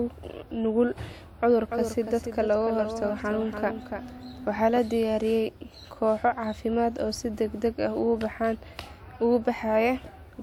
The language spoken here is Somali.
nugul cudurka si dadka looga hortago xanuunka. Waxaa la diyaariyay kooxo caafimaad oo si degdeg ah ugu baxaya